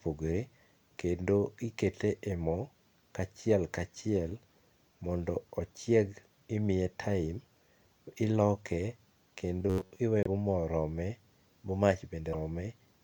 kendo ikete e moo kachielkachiel .Mondo ochieg imiye time, iloke, kendo iwee moo rome, b mach bende rome